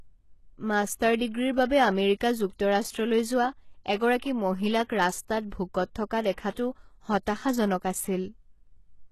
Master ডিগ্ৰীৰ বাবে America যুক্তৰাষ্ট্ৰলৈ যোৱা এগৰাকী মহিলাক ৰাস্তাত ভোকত থকা দেখাটো হতাশাজনক আছিল।